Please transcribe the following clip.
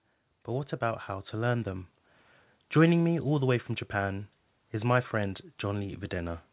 but what about how to learn them? Joining me all the way from Japan is my friend Johnley Videna.